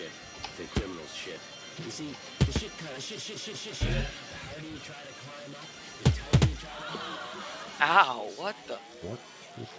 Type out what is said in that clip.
The criminal's shit. You see, the shit kind of shit, shit, shit, shit, shit. The harder you try to climb up, the tighter you try to climb up. Ow, what the? What?